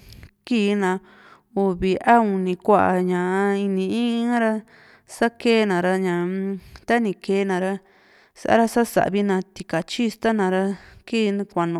ki´na uvi a uni kua ñaa ini i´iin a´ra sa ke´na ra ñaam ta ni ke´na ra sa´ra sa sasavi na tikatyi istana ra ki kuanu